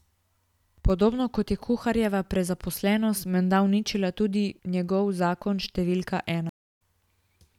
Podobno kot je kuharjeva prezaposlenost menda uničila tudi njegov zakon številka ena.